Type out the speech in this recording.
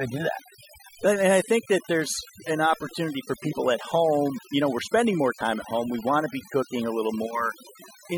to do that. And I think that there's an opportunity for people at home. You know, we're spending more time at home. We want to be cooking a little more. And